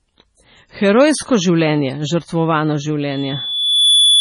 Herojsko življenje, žrtvovano življenje.